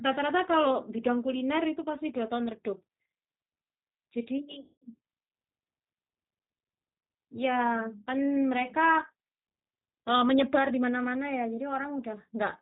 rata-rata kalau bidang kuliner itu pasti dua tahun redup. Jadi ya kan mereka eh, menyebar di mana-mana ya. Jadi orang udah nggak